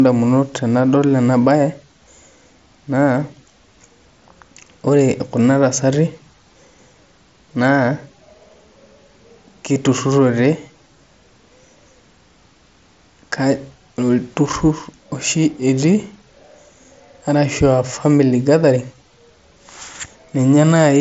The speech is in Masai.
indamunot tenadol ena bae naa ore kuna tasati naa kiturrurrote, olturrurr oshi etii arashu aa family gathering ninye naai